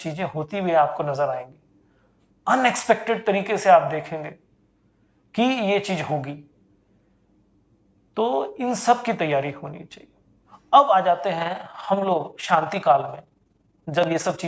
चीज़ें होती हुई आपको नज़र आएंगी अनएक्सपेक्टेड तरीके से आप देखेंगे कि ये चीज़ होगी तो इन सब की तैयारी होनी चाहिए अब आ जाते हैं हम लोग शांति काल में जब ये सब